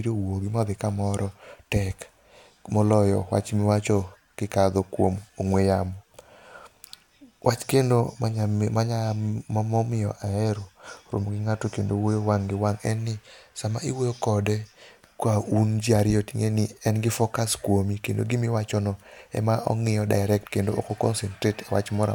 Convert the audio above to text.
owugi modhi kamoro tek, moloyo wach muwacho kikadho kuom ong'we yamo. Wach kendo manyamiyo, momiyo ahero romo gi ng'ato kendo wuoyo wang' gi wang' en ni, sama iwuoyo kode ka un ji ariyo ting'eni en gi focus kuomi kendo gimiwacho no, e ma ong'iyo direct kendo ok o concentrate e wach